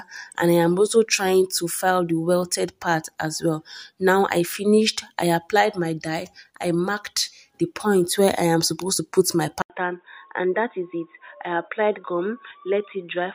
and i am also trying to file the welted part as well now i finished i applied my dye i marked the point where I am supposed to put my pattern and that is it. I applied gum, let it dry